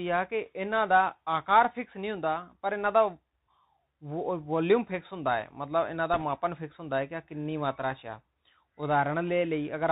ਆ ਕਿ ਇਹਨਾਂ ਦਾ ਆਕਾਰ ਫਿਕਸ ਨਹੀਂ ਹੁੰਦਾ ਪਰ ਇਹਨਾਂ ਦਾ ਵੋਲਿਊਮ ਫਿਕਸ ਹੁੰਦਾ ਹੈ ਮਤਲਬ ਇਹਨਾਂ ਦਾ ਮਾਪਨ ਫਿਕਸ ਹੁੰਦਾ ਹੈ ਕਿ ਕਿੰਨੀ ਮਾਤਰਾ 'ਚ ਆ ਉਦਾਹਰਣ ਲੈ ਲਈ ਅਗਰ